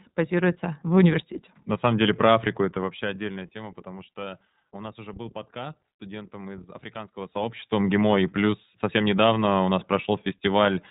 базируется в университете. На самом деле про Африку это вообще отдельная тема, потому что у нас уже был подкаст с студентом из африканского сообщества МГИМО, и плюс совсем недавно у нас прошел фестиваль